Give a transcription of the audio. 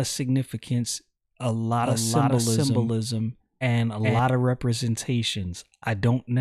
of significance, a lot of symbolism, and a lot of representations. I don't